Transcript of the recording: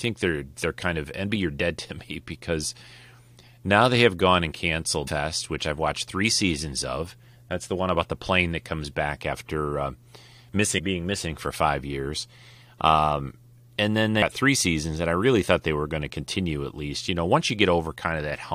think they're they're kind of NBC. You're dead to me because now they have gone and canceled Manifest, which I've watched three seasons of. That's the one about the plane that comes back after uh, missing being missing for five years um, and then got three seasons, and I really thought they were going to continue at least. You know, once you get over kind of that